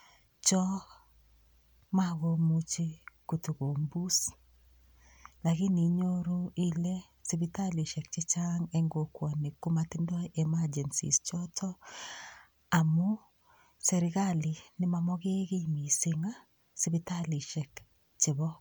cho makomuchi kotikombus lakini inyoru ile sipitalishek chechang' eng' kokwonik komatindoi emergencies choto amu serikali nemamoke kii mising' sipitalishek chebo